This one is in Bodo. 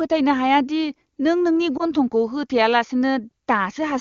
फोथायनो हाया दि नों नोंनि गन्थंखौ होथेयालासिनो दासो